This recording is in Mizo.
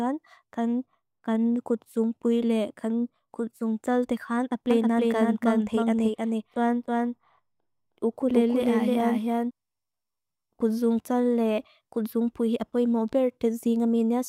kan kudzung puitu le, kan kudzung tsal te khan. Apleinan kan mang tea ani. Tuan, ukulele ayan kudzung tsal le, kudzung puitu. Apoi mobel te zing amenia